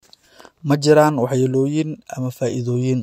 Ma jiraan waxyeellooyin ama faa'iidooyin?